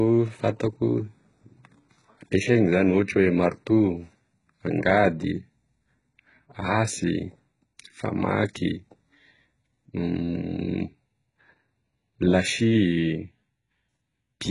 zao fantako ampesaigny zany ohatry oe marito, angady, ansy, famaky, lasy,